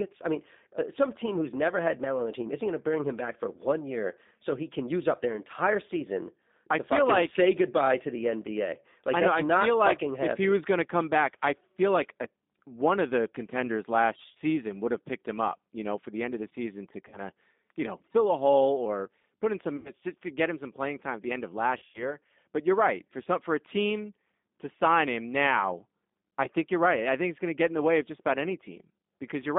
I mean, uh, some team who's never had Melo on the team isn't going to bring him back for one year so he can use up their entire season I to feel like say goodbye to the NBA. Like I know, that's I not feel like fucking happening. If he was going to come back, I feel like a, one of the contenders last season would have picked him up. You know, for the end of the season to kind of, you know, fill a hole or put in some minutes just to get him some playing time at the end of last year. But you're right for some for a team to sign him now. I think you're right. I think it's going to get in the way of just about any team because you're